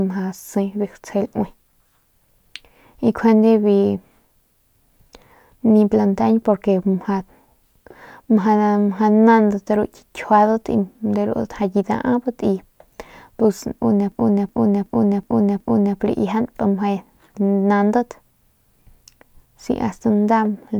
mjau siy biu gutsje laui y njuande biu bi nip lantañ mja nandat ru ki kjiuadat de rudat mjau ki daabat y pus u nep laiajanp mje lanandat si ast nda